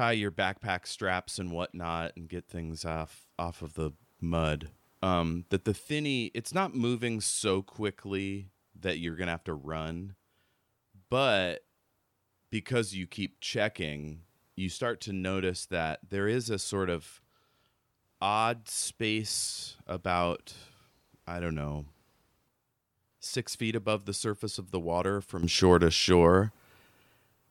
your backpack straps and whatnot and get things off off of the mud, um, that the thinny it's not moving so quickly that you're gonna have to run, but because you keep checking, you start to notice that there is a sort of odd space about, I don't know, six feet above the surface of the water from shore to shore